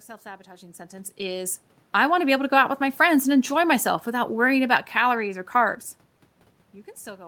self sabotaging sentence is I want to be able to go out with my friends and enjoy myself without worrying about calories or carbs. You can still go